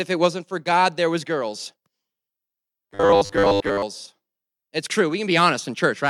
if it wasn't for God, there was girls. Girls, girls, girls. It's true. We can be honest in church,